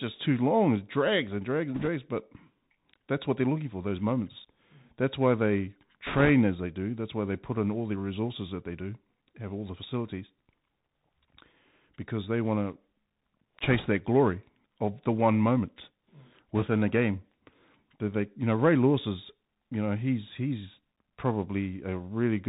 just too long. It drags and drags and drags, but that's what they're looking for, those moments. That's why they train as they do. That's why they put in all the resources that they do, have all the facilities, because they want to chase that glory of the one moment within a game. That they, you know, Ray Lewis is, you know, he's he's probably a really good